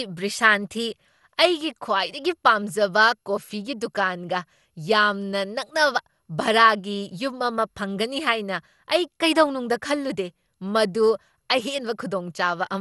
ꯕꯤꯁ꯭ꯔꯥꯟꯊꯤ, ꯑꯩꯒꯤ ꯈ꯭ꯋꯥꯏꯗꯒꯤ ꯄꯥꯝꯖꯕ ꯀꯣꯐꯤꯒꯤ ꯗꯨꯀꯥꯟꯒ ꯌꯥꯝꯅ ꯅꯛꯅꯕ ꯚꯥꯔꯥꯒꯤ ꯌꯨꯝ ꯑꯃ ꯐꯪꯒꯅꯤ ꯍꯥꯏꯅ ꯑꯩ ꯀꯩꯗꯧꯅꯨꯡꯗ ꯈꯜꯂꯨꯗꯦ꯫ ꯃꯗꯨ ꯑꯍꯦꯟꯕ ꯈꯨꯗꯣꯡꯆꯥꯕ